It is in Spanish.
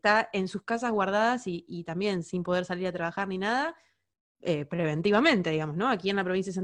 está en sus casas guardadas y, también sin poder salir a trabajar ni nada, eh, preventivamente, digamos, ¿no? Aquí en la provincia de